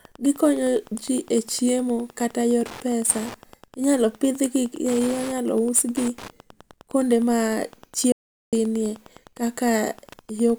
gikonyo jii e chiemo kata yor pesa. Inyalo pidhgi, inyalo usgi kuonde ma chiemo tinie kaka yoo